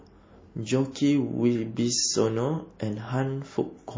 Djoko Wibisono and Han Fook